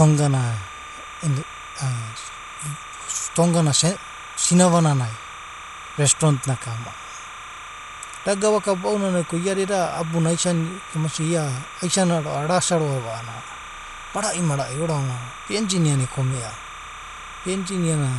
Tongana Tonga na sinavananai restront na ka ama vaia. Da gavaka ba'unai ko iada eda abuna aisana kamasia ia aisana arasa ro'ava a'ana marai marai orasaonava e. PNG na iana e kome'a, PNG na